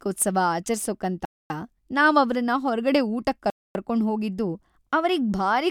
ವಾರ್ಷಿಕೋತ್ಸವ ಆಚರ್ಸೋಕಂತ ನಾವ್ ಅವ್ರನ್ನ ಹೊರ್ಗಡೆ ಊಟಕ್ ಕರ್ಕೊಂಡ್ ಹೋಗಿದ್ದು ಅವ್ರಿಗ್‌ ಭಾರೀ